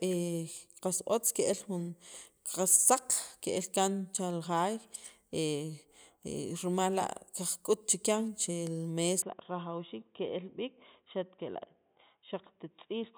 qas otz keel jun qas saq' keel kaan chal jaay rimal la qak'u't chikan cheel mees la rajawxiik keel b'iik xa kela' xaq'ti tz'iil